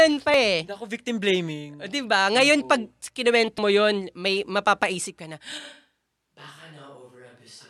pa eh. Ako victim blaming. 'Di ba? Ngayon Oo. pag kinuwento mo 'yon, may mapapaisip ka na baka na over abuse.